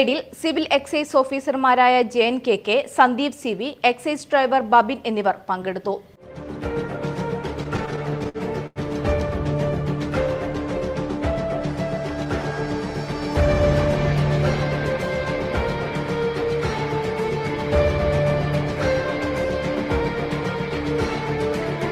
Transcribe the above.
റെയ്ഡിൽ civil excise ഓഫീസർമാരായ J N K K Sandeep C V excise driver Babin എന്നിവർ പങ്കെടുത്തു